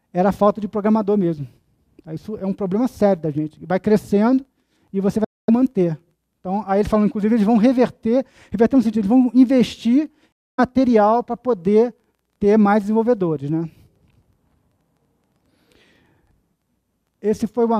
era falta de programador mesmo. isso é um problema sério da gente. Vai crescendo e você vai manter. Então, aí eles falam, inclusive, eles vão reverter, reverter no sentido, eles vão investir material para poder ter mais desenvolvedores, né? Esse foi o